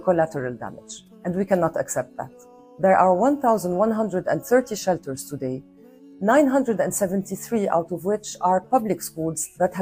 collateral damage. And we cannot accept that. There are 1,130 shelters today 973 out of which are public schools that